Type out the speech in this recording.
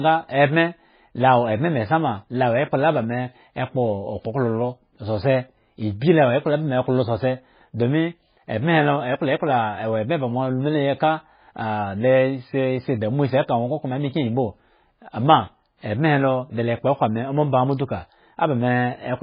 nga ebme lawa ebme masama ebme la ekplo lo ba me kplo okhwo kala lo sosai ibyi le anbo wo ekplo le ba me klo sosai domi ebme he lo eklo ekpla e wo kbme ba ma lu mele ka a de si damuwa asi da nwo kokuma emakyen yi amma ebme he lo de le kpo ame ombomba anaa mbo duka aba mee